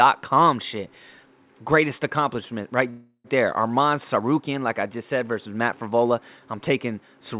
Monster.com shit greatest accomplishment right there. Arman Tsarukyan, like I just said, versus Matt Frevola. I'm taking